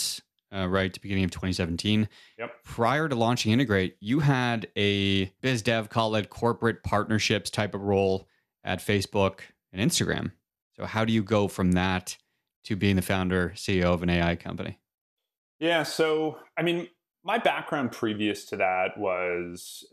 uh, right to beginning of 2017. Yep. Prior to launching Integrate, you had a biz dev, call it corporate partnerships type of role at Facebook and Instagram. So, how do you go from that to being the founder, CEO of an AI company? Yeah. So, I mean, my background previous to that was